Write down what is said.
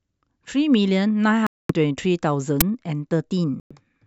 three million nine hundred twenty three thousand and thirteen